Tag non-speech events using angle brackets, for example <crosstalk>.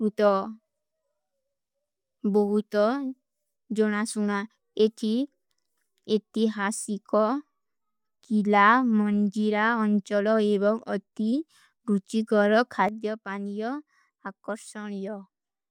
<hesitation> ବହୁତ ଜୋନା ସୁନା ଏକୀ ଏତିହାସୀ କୋ ଗିଲା, ମନଜୀରା, ଅଂଚଲୋ ଏବଂଗ ଅତୀ ରୁଚୀ କରୋ ଖାଦ୍ଯୋ ପାନିଯୋ ଆକର୍ଶାନ ଯୋ।